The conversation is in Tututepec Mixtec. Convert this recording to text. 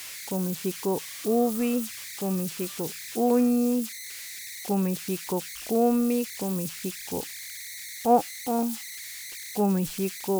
komixhiko uvi, komixhiko uña, komixhiko komi, komixhiko o'on, komixhiko